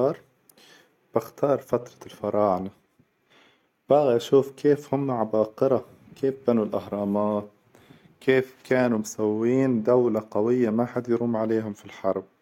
باختار فترة الفراعنة، ابغى أشوف كيف هم عباقرة؟ كيف بنوا الأهرامات؟ كيف كانوا مسويين دولة قوية ما حد يروم عليهم في الحرب؟